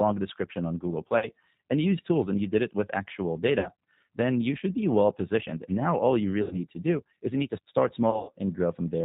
long description on Google Play and you use tools and you did it with actual data. Then you should be well positioned. And now all you really need to do is you need to start small and grow from there.